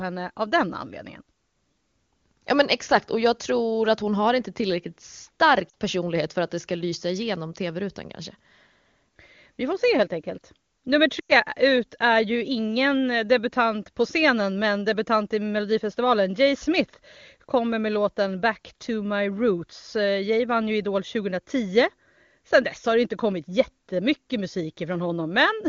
henne av den anledningen. Ja men exakt, och jag tror att hon har inte tillräckligt stark personlighet för att det ska lysa igenom tv-rutan kanske. Vi får se helt enkelt. Nummer tre ut är ju ingen debutant på scenen men debutant i Melodifestivalen. Jay Smith kommer med låten Back to my roots. Eh, Jay vann ju Idol 2010. Sen dess har det inte kommit jättemycket musik ifrån honom men